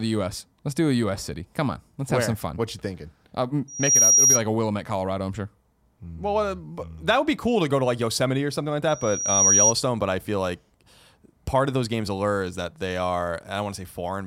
the U.S. Let's do a U.S. city. Come on, let's have some fun. What you thinking? Uh, make it up. It'll be like a Willamette, Colorado. I'm sure. Hmm. Well, uh, that would be cool to go to like Yosemite or something like that, but um, or Yellowstone. But I feel like part of those games' allure is that they are. I don't want to say foreign